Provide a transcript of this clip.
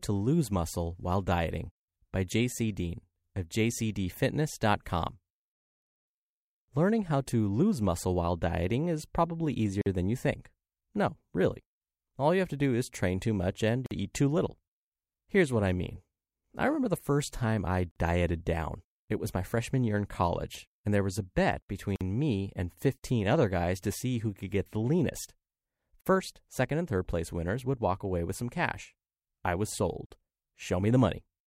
to Lose Muscle While Dieting by JC Deen of jcdfitness.com. Learning how to lose muscle while dieting is probably easier than you think. No, really. All you have to do is train too much and eat too little. Here's what I mean. I remember the first time I dieted down. It was my freshman year in college, and there was a bet between me and 15 other guys to see who could get the leanest. First, second, and third place winners would walk away with some cash. I was sold. Show me the money.